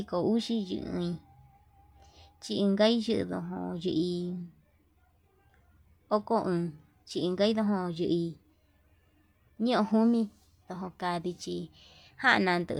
uxi yumi chinkai yedo o'on yii oko o'on chinkai yunei oko komi oko ka'a ndichi jan nan